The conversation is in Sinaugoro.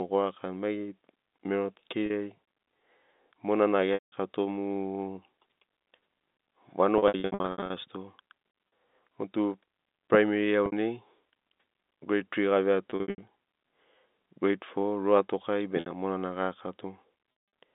mogo go rakani mai geri mero tu keiri ai monana ge rakato mu vanugai gema lagasi to. Motu praimeri iaunai greid tri ga veiato greid fo ruatokai bena monana ga rakato